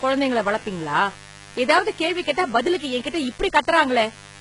குழந்தைங்கள வளப்பீங்களா? ஏதாவது கேள்வி கேட்டா பதிலுக்கு என்கிட்ட இப்படி கத்தறாங்களே?